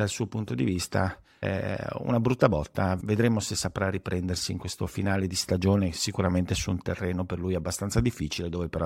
dal suo punto di vista una brutta botta. Vedremo se saprà riprendersi in questo finale di stagione, sicuramente su un terreno per lui abbastanza difficile, dove però